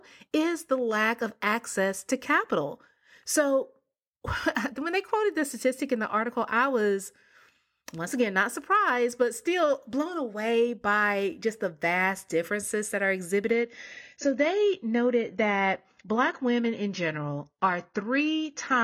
is the lack of access to capital. So when they quoted the statistic in the article, I was once again not surprised, but still blown away by just the vast differences that are exhibited. So they noted that Black women in general are three